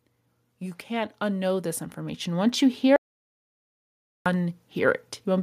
You can't unknow this information. Once you hear unhear it. You won't